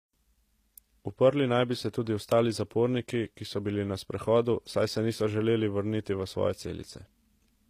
Uprli naj bi se tudi ostali zaporniki, ki so bili na sprehodu, saj se niso želeli vrniti v svoje celice.